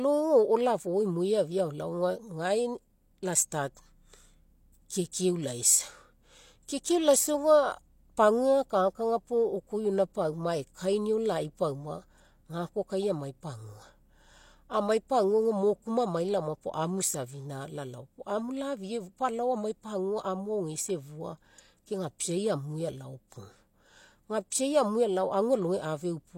Alogai o'o lafoua imoi eafia elao gae auga la start kiekie eulaisau. Kiekie eulaisau auga, pagua ega kagakaga puo oko ioina pauma aekainiau lai pauma, ga koa kai amai pagua. Amai pagua auga moku mamai laoma puo amu isafina lalao, amu lafii efua pau alao amai pagua amu aogeisa efua ke gapiai amue pugu. Gapiai amue alao, ago alogai afeu